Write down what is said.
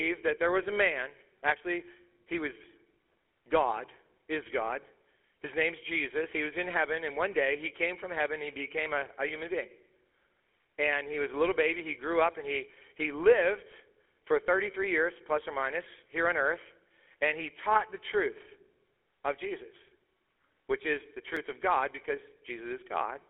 that there was a man, actually, he was God, is God. His name's Jesus. He was in heaven, and one day he came from heaven, he became a, a human being. And he was a little baby, he grew up, and he, he lived for 33 years, plus or minus, here on earth, and he taught the truth of Jesus, which is the truth of God because Jesus is God.